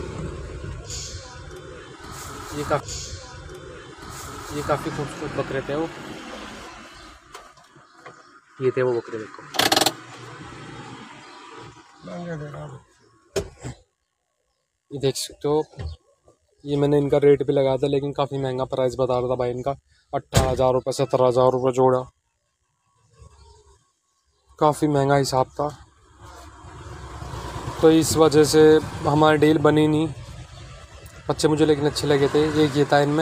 ये काफ़ी खूबसूरत बकरे थे वो ये थे वो बकरे देखो ये देख सकते हो ये मैंने इनका रेट भी लगाया था लेकिन काफ़ी महंगा प्राइस बता रहा था भाई इनका अट्ठारह हज़ार रुपये सत्रह हज़ार रुपये जोड़ा काफ़ी महंगा हिसाब था तो इस वजह से हमारी डील बनी नहीं बच्चे मुझे लेकिन अच्छे लगे थे एक ये था इनमें